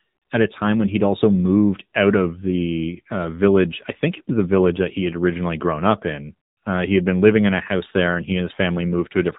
at a time when he'd also moved out of the uh, village. I think it was the village that he had originally grown up in. Uh, he had been living in a house there, and he and his family moved to a different